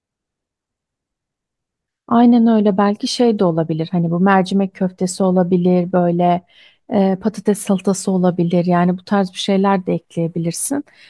Aynen öyle belki şey de olabilir. Hani bu mercimek köftesi olabilir böyle e, patates salatası olabilir. Yani bu tarz bir şeyler de ekleyebilirsin.